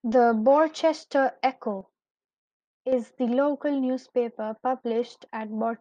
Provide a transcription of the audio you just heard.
"The Borchester Echo" is the local newspaper published at